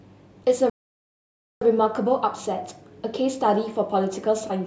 it's a remarkable upset a case study for political